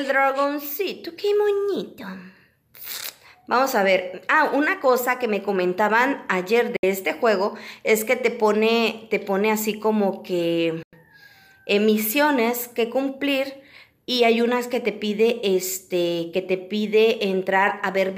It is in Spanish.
el dragoncito, qué moñito. Vamos a ver. Ah, una cosa que me comentaban ayer de este juego es que te pone, te pone así como que Emisiones eh, que cumplir y hay unas que te pide este que te pide entrar a ver